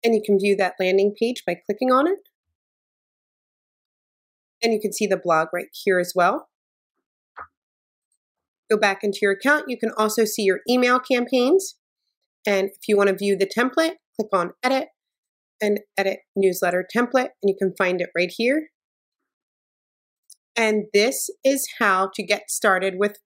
and you can view that landing page by clicking on it. And you can see the blog right here as well. Go back into your account. You can also see your email campaigns. And if you want to view the template, click on Edit and Edit Newsletter Template, and you can find it right here. And this is how to get started with